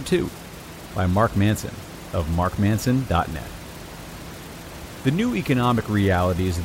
2 by Mark Manson of markmanson.net. The new economic realities of